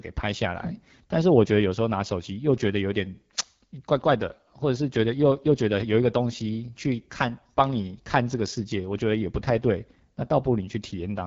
给拍下来。但是我觉得有时候拿手机又觉得有点怪怪的，或者是觉得又又觉得有一个东西去看帮你看这个世界，我觉得也不太对。那倒不如你去体验当